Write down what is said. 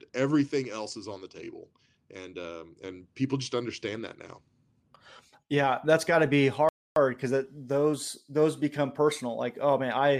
everything else is on the table and um, and people just understand that now yeah that's got to be hard because those those become personal like oh man i